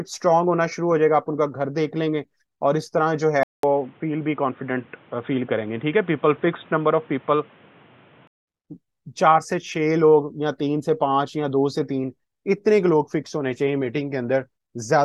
strong होना शुरू हो जाएगा आप उनका घर देख लेंगे और इस तरह जो है वो फील भी कॉन्फिडेंट फील करेंगे ठीक है people fixed number of people चार से छह लोग या तीन से पांच या दो से तीन इतने लोग फिक्स होने चाहिए मीटिंग के अंदर ज्यादा